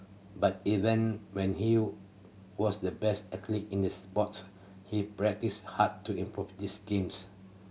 but even when he was the best in the sport he practised hard to improve this games